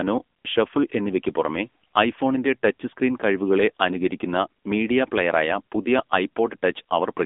shuffle എന്നിവയ്ക്ക് പുറമേ, ഐഫോണിന്റെ ടച്ച് സ്ക്രീൻ കഴിവുകളെ അനുകരിക്കുന്ന മീഡിയ പ്ലെയറായ പുതിയ ഐപോഡ് ടച്ച് അവർ